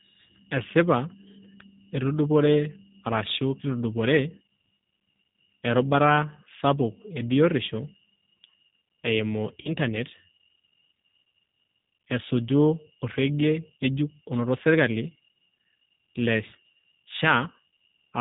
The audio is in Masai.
Esipa etudupore ashu kitudupore erishata sapuk ebiotisho eimu internet oiterua serkali le sha